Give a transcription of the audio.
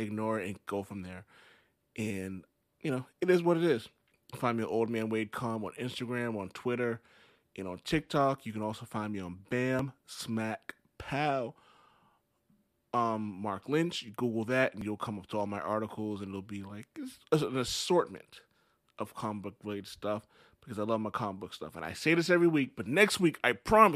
ignore it and go from there. And, you know, it is what it is. Find me on Old Man Wadecom on Instagram, on Twitter, and on TikTok. You can also find me on Bam Smack Pow um, Mark Lynch. You Google that, and you'll come up to all my articles, and it'll be like an assortment of comic book related stuff because I love my comic book stuff. And I say this every week, but next week, I promise,